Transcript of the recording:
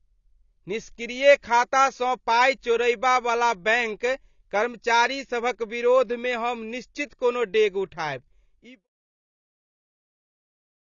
निष्क्रिय खातासँ पाई चोरयबा वला बैंक कर्मचारीसभक विरोधमे हम निश्चित कोनो डेग उठायब। ई बहुत घृणित काज अछि।